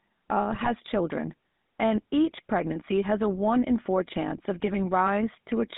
uh, has children, and each pregnancy has a 1 in 4 chance of giving rise to a